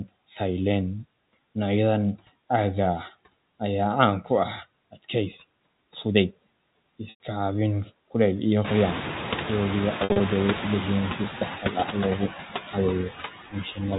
Polyethylene. Noocyadan caagga ah ayaa caan ku ah adkeysi, fudayd, iska caabin kulayl iyo qoyaan, iyo weliba awoodda ay u leeyihiin in si sahal ah loogu qaabeeyo mishiinnada